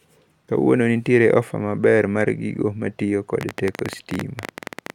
Kawuono nitiere ofa maber mar gigo matiyo kod teko sitima.